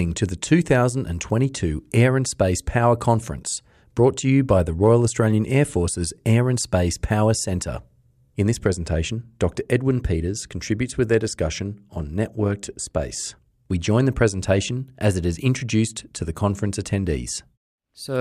to the 2022 Air and Space Power Conference, brought to you by the Royal Australian Air Force's Air and Space Power Centre. In this presentation, Dr. Edwin Peters contributes with their discussion on networked space. We join the presentation as it is introduced to the conference attendees. So,